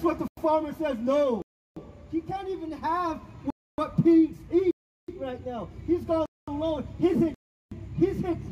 what the farmer says? No, he can't even have what pigs eat right now. He's gone low. He's hit, he's hit